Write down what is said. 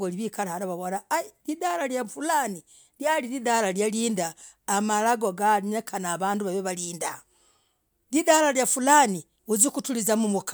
valagoli ukalah navavoolah ahi lindalah lafulani yalilindalah yalindah, yamalagoo yenyekena vanduu wavalindah lindalah lafulani muzie mtrinze hirah mkarii